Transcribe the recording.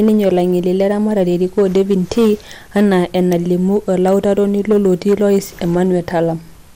ninye ilangeni le ramatare erikoo David Ndii," enaa enalimu olautaroni lolotii lorais Emmanuel Talam.